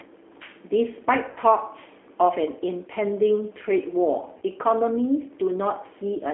despite talk of an impending trade war economist do not see a